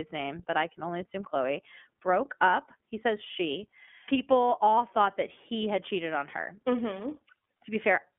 name, but I can only assume Chloe broke up. He says she. People all thought that he had cheated on her. Mm-hmm. To be fair,